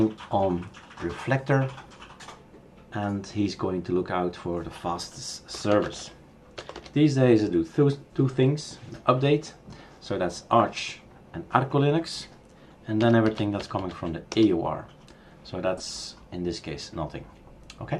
on Reflector, and he's going to look out for the fastest servers. These days I do th two things, update, so that's Arch and Arco Linux, and then everything that's coming from the AUR. So that's, in this case, nothing. Okay,